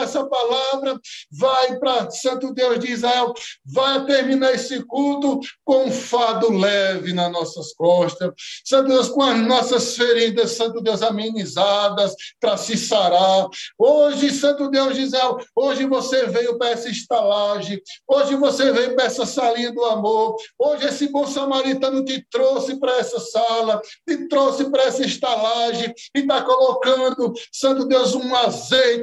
essa palavra. Vai para Santo Deus de Israel, ah, vai terminar esse culto com um fado leve nas nossas costas. Santo Deus, com as nossas feridas, Santo Deus, amenizadas, para se sarar. Hoje, Santo Deus de Israel, ah, hoje você veio para essa estalagem. Hoje você veio para essa salinha do amor. Hoje esse bom samaritano te trouxe para essa sala, te trouxe para essa estalagem e está colocando, Santo Deus, um azeite